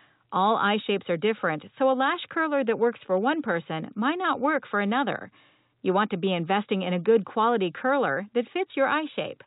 All eye shapes are different, so a lash curler that works for one person might not work for another. You want to be investing in a good quality curler that fits your eye shape.